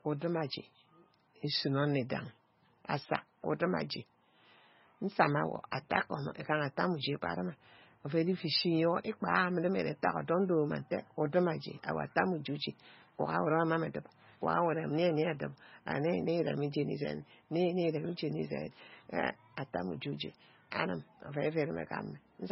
wuna aje j́e usunor anor îdanghí, asack udume'aje, nsah mme awor atte komor ugahe atte ama j́e gbah ouen ívuchi îgeroor îkpagha ani nní́re, udwuma atte wan nnawor aj́e, utte ame uje uje uguha urîom mme amme aduboh, uguha urîom mme amme adubor, nii ni jeme nsia. nni nni urme ame aduboh, atte ame uj́e-uj́e. anim oven uvu rome ke ame,